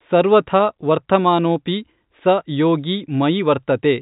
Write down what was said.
ಸರ್ವಥಾ ವರ್ತಮಾನೋಽಪಿ ಸ ಯೋಗೀ ಮಯಿ ವರ್ತತೇ।